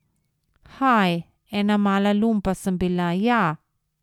Haj, ena mala lumpa sem bila, ja.